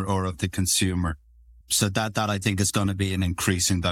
or of the consumer. So that, that I think is going to be an increasing